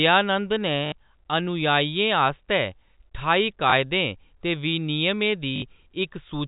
दयानंद नै अनुयायियें आस्तै ठाई कायदें ते विनियमें दी इक सूची